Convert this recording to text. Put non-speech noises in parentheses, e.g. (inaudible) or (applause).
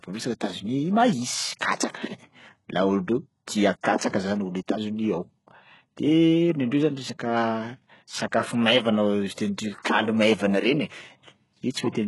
vao miresaka Etazonia maïs katsaka (noise) laolo reo tia katsaka zany olo Etazonia ao. De nen'reo zany resaka sakafo maivana hozy tenindri- kaly maivana reny e, io tsy mety